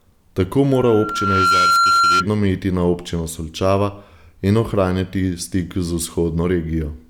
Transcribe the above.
Tako mora občina Jezersko še vedno mejiti na občino Solčava in ohranjati stik z vzhodno regijo.